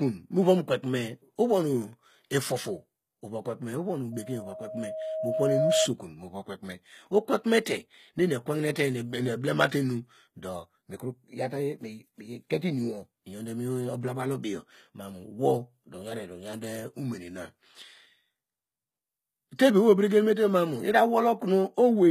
nu ovamu kwe kume ovo iphopho ova kweme okwekumete nu eni ekwe te, eblemate enu do mikro kete miwo miyonde mu oblaba ubiyo mimo wo oyande umenena tevivi owe obregen mitamamu